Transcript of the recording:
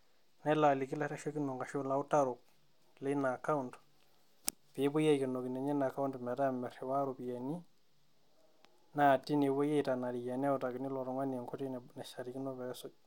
nelo aliki laitashekino ashu lautarok le akaont peepuoi aikenoki ninye iina akaount metaa meiruaya iropiani. Naa teine epuoi atanariye neutakini ilo tung'ani enkoitoi nasharikino peesuj